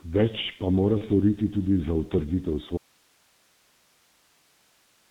Več pa mora storiti tudi za utrditev svojih